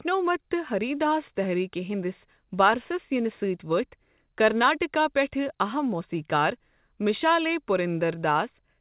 مت تہٕ ہری داس تحریٖکہِ ہندِس بارسس یِنہٕ ستۍ ؤتھۍ کرناٹکہ پیٚٹھہٕ اَہم موسیٖقار مِشالے٘٘ پُرنٛدَرداس